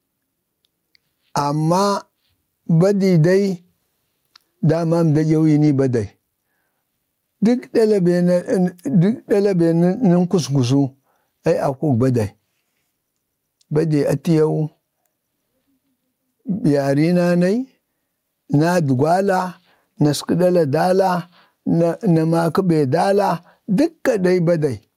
amma, badii dai, dama mda kyawiiyu ni badal. dək ɗala be naŋ kusguzu, akuk badai, badai atiyoo yarina nai nadgwala, naskə ɗala ɗala, na maka be dala, dəkka dai, nii badai,